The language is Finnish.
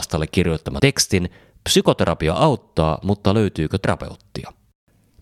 palstalle kirjoittaman tekstin Psykoterapia auttaa, mutta löytyykö terapeuttia?